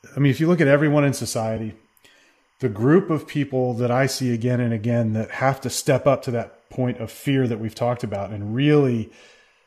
I mean, if you look at everyone in society, the group of people that I see again and again that have to step up to that point of fear that we've talked about and really